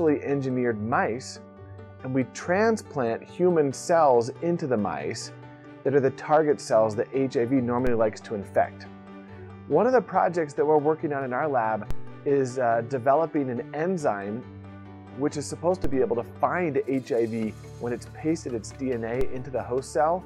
engineered mice and we transplant human cells into the mice that are the target cells that HIV normally likes to infect. One of the projects that we're working on in our lab is uh, developing an enzyme which is supposed to be able to find HIV when it's pasted its DNA into the host cell,